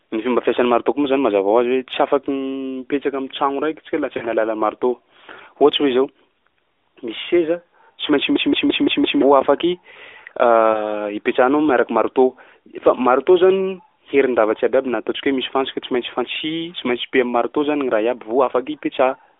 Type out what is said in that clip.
Ny fomba fiasan'ny marteau koa moa zany mazava hoazy hoe tsy afaky mipetsaky am'tragno raiky tsika laha tsy amin'ny alalan'ny marteau. Ohatsy hoe zao misy seza, tsy maintsy vao afaky ipetsahanao miaraky marteau, efa- marteau zany gny herin-javatsa abiaby na ataontsika hoe misy fantsiky eo tsy maintsy fantsihy, tsy maintsy pehy am'marteau zany raha iaby vao afaky ipetsaha.